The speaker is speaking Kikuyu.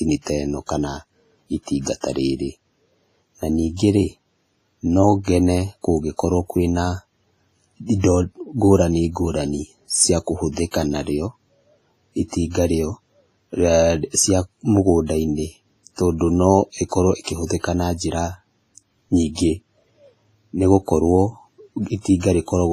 ta ĩno kana itinga ta rĩrĩ. Na ningĩ-rĩ, no ngene kũngĩkorwo kwĩna indo ngũrani ngũrani cia kũhũthĩka narĩo, itinga rĩo, cia mũgũnda-inĩ, tondũ no ĩkorwo ĩkĩhũthĩka na njĩra nyingĩ nĩgũkorwo itinga rĩkoragwo